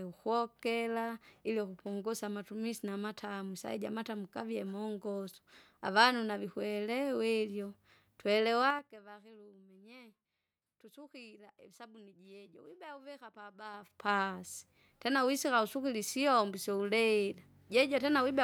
ukokera ili ukupungusya amatumisi namatamu saiji amatamu kavie mungosu, avanu navikwelewa! ivyo twelewake vakiluminye, tusukira isabuni ijijo wiba uvika pabafu pasi tena wiseka usukire isyombo syoulila jeje tena wibea